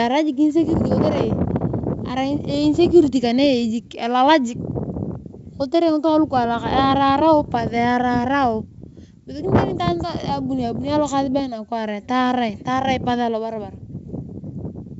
Elala insecurity kane elalak jik. Kofere ngitunga lukaalak eraerao pas ini ebunoi itaan alokaas nakware taarae